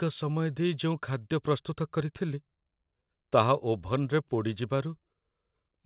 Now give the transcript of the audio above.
ସମୟ ଦେଇ ଯେଉଁ ଖାଦ୍ୟ ପ୍ରସ୍ତୁତ କରିଥିଲି, ତାହା ଓଭନରେ ପୋଡ଼ିଯିବାରୁ